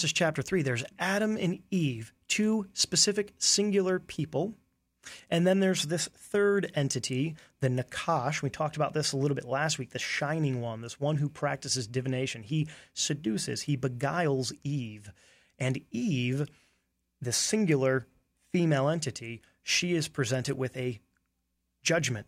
chapter 3, there's Adam and Eve, two specific singular people. And then there's this third entity, the Nakash. We talked about this a little bit last week, the shining one, this one who practices divination. He seduces, he beguiles Eve. And Eve, the singular female entity, she is presented with a judgment.